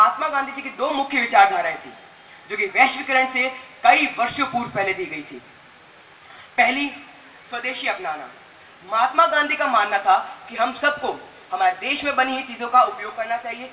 महात्मा गांधी जी की दो मुख्य विचारधाराएं थी जो कि वैश्वीकरण से कई वर्षों पूर्व पहले दी गई थी पहली स्वदेशी अपनाना महात्मा गांधी का मानना था कि हम सबको हमारे देश में बनी हुई चीजों का उपयोग करना चाहिए